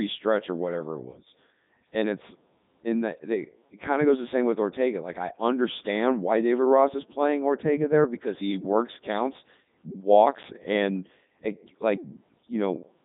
stretch or whatever it was, and it's in that they it kind of goes the same with Ortega. Like I understand why David Ross is playing Ortega there because he works, counts, walks, and it, like you know